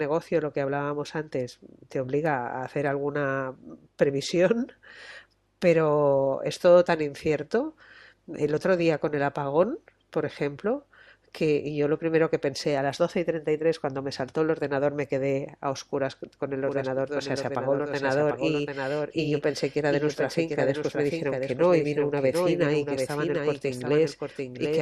negocio, lo que hablábamos antes, te obliga a hacer alguna previsión pero es todo tan incierto. El otro día con el apagón, por ejemplo, que yo lo primero que pensé, a las doce y treinta y tres cuando me saltó el ordenador, me quedé a oscuras con el ordenador, o sea, se apagó el ordenador y, y yo pensé que era de nuestra finca y después me dijeron que no y vino una vecina y que estaba en el corte inglés y que